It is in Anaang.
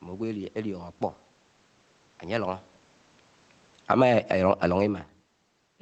m̱m̱e āgwo̱ eliok akpor anye álọhọ ama aloho̱ Ima